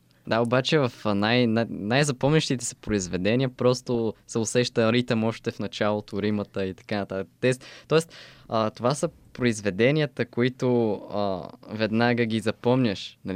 Да, обаче в най- най- най-запомнящите се произведения просто се усеща ритъм още в началото, римата и така нататък. Тоест, а, това са произведенията, които а, веднага ги запомняш нали,